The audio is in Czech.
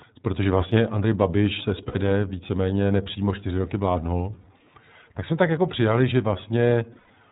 protože vlastně Andrej Babiš z SPD víceméně nepřímo čtyři roky vládnul, tak jsme tak jako přijali, že vlastně